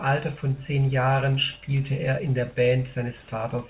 Alter von zehn Jahren spielte er in der Band seines Vaters